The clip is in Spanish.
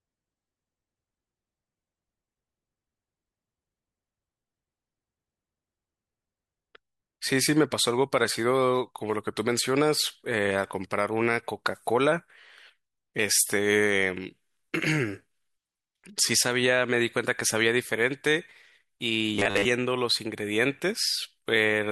sí, sí, me pasó algo parecido como lo que tú mencionas, eh, a comprar una Coca-Cola. Este... sí sabía, me di cuenta que sabía diferente y ya leyendo los ingredientes, eh,